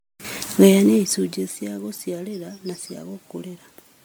Gayania ishunjĩ cia gũshiarĩra na cia gũkũrĩra